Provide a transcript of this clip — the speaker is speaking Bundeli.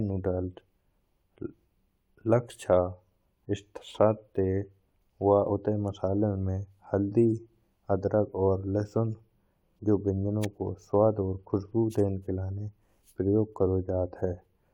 नूडल्स लक्षास्तसत्ते वा उते मसाले में हल्दी अदरक और लहसुन जो व्यंजनों को स्वाद और खुशबू देने के लाने प्रयोग करो जात है।